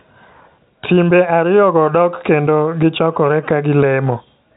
Timbe ariyo go dok kendo gichokore ka gilemo